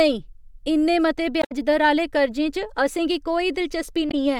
नेईं! इन्ने मते ब्याज दर आह्‌ले कर्जें च असें गी कोई दिलचस्पी नेईं ऐ।